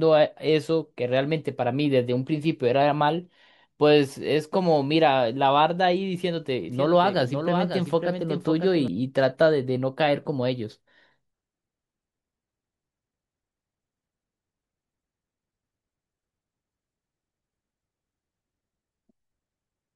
a- eso, que realmente para mí desde un principio era mal, pues es como, mira, la barda ahí diciéndote, no lo hagas, simplemente enfócate en lo tuyo y, y trata de, de no caer como ellos.